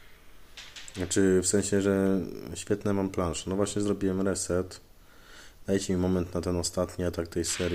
Znaczy w sensie, że świetne mam plansze. No właśnie zrobiłem reset. Dajcie mi moment na ten ostatni atak tej serii.